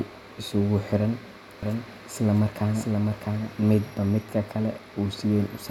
isugu xiran, isla markaana midba midka kale uu si weyn u